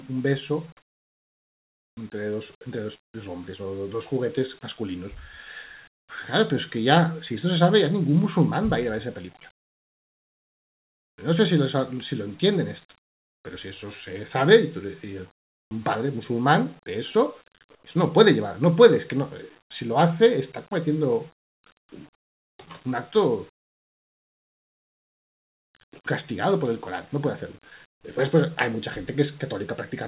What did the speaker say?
beso entre dos, entre dos, hombres o dos juguetes masculinos. Claro, pero es que ya, si esto se sabe, ya ningún musulmán va a ir a ver esa película. No sé si lo entienden esto. Pero si eso se sabe, y, un padre musulmán de eso, eso no puede llevar, no puedes, es que no, eh, si lo hace, está cometiendo un acto castigado por el Corán, no puede hacerlo. Después, pues, hay mucha gente que es católica practicante